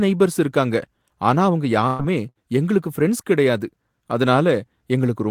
neighbours இருக்காங்க, ஆனா அவங்க யாருமே எங்களுக்கு ஃப்ரென்ட்ஸ் கிடையாது, அதுனால எங்களுக்கு